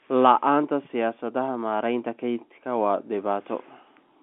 La'aanta siyaasadaha maaraynta kaynta waa dhibaato.